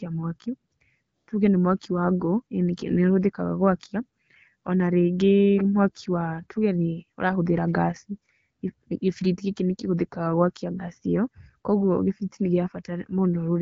mwaki, tuge nĩ mwaki wa ngũ nĩhũthĩkaga gwakia, ona rĩngĩ mwaki wa, tuge urahũthĩra ngaci, gĩbiriti gĩkĩ nĩkĩhũthĩkaga gwakia ngaci ĩyo, koguo gĩbiriti nĩ gĩa bata mũno